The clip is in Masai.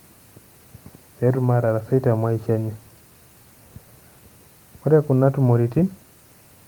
peetum atarasai te maisha enye ore kuna tumoritin